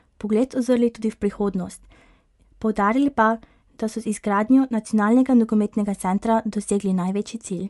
pogled uzrli tudi v prihodnost, poudarili pa, da so z izgradnjo nacionalnega nogometnega centra dosegli največji cilj.